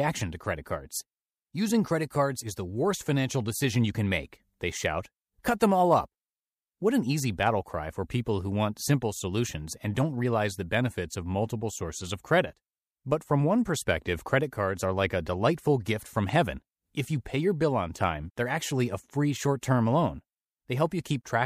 reaction to credit cards. Using credit cards is the worst financial decision you can make, they shout. Cut them all up. What an easy battle cry for people who want simple solutions and don't realize the benefits of multiple sources of credit. But from one perspective, credit cards are like a delightful gift from heaven. If you pay your bill on time, they're actually a free short term loan. They help you keep track